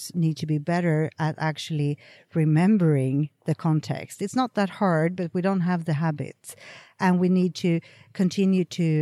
need to be better at actually remembering the context. It's not that hard, but we don't have the habits and we need to continue to